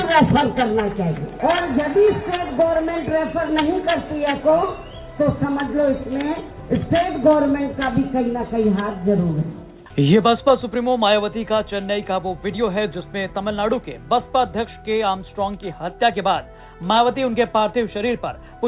refer करना चाहिए और जब भी स्टेट गवर्नमेंट रेफर नहीं करती है को तो समझ लो इसमें स्टेट गवर्नमेंट का भी कहीं ना कहीं हाथ जरूर है ये बसपा सुप्रीमो मायावती का चेन्नई का वो वीडियो है जिसमें तमिलनाडु के बसपा अध्यक्ष के आर्मस्ट्रॉन्ग की हत्या के बाद मायावती उनके पार्थिव शरीर पर